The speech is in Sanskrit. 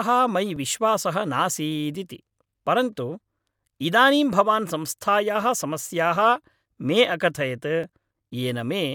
मयि विश्वासः नासीदिति, परन्तु इदानीं भवान् संस्थायाः समस्याः मे अकथयत्, येन मे